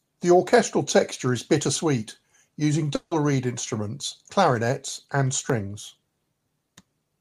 The orchestral texture is bittersweet, using double reed instruments, clarinets and strings.